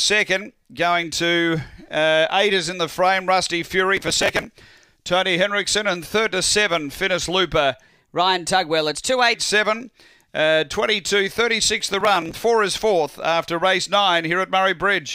second, going to uh, eight is in the frame. Rusty Fury for second. Tony Henriksen and third to seven, Finnis Looper Ryan Tugwell. It's 287. Uh, 22 36 the run. Four is fourth after race nine here at Murray Bridge.